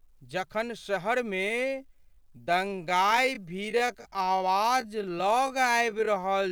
जखन शहरमे दंगाइ भीड़क आवाज लग आबि रहल